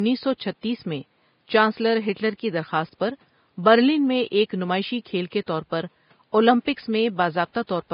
انیس سو چھتیس میں چانسلر ہٹلر کی درخواست پر برلن میں ایک نمائشی کھیل کے طور پر اولمپکس میں باضابطہ طور